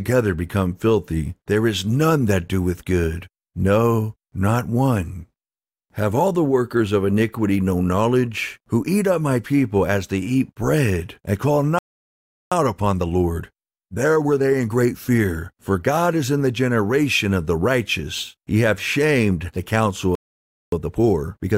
become filthy. There is none that doeth good. No, not one. Have all the workers of iniquity no knowledge, who eat up my people as they eat bread, and call not upon the Lord? There were they in great fear, for God is in the generation of the righteous. He hath shamed the counsel of the poor, because